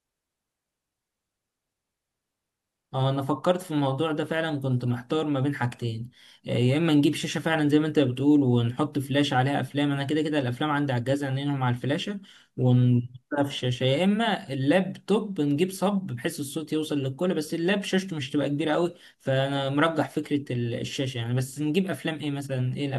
اه انا فكرت في الموضوع ده فعلا كنت محتار ما بين حاجتين آه، يا اما نجيب شاشه فعلا زي ما انت بتقول ونحط فلاش عليها افلام انا كده كده الافلام عندي على الجهاز هنلهم على الفلاشه ونحطها في الشاشه يا اما اللابتوب نجيب صب بحيث الصوت يوصل للكل بس اللاب شاشته مش تبقى كبيره قوي فانا مرجح فكره ال- الشاشه يعني بس نجيب افلام ايه مثلا ايه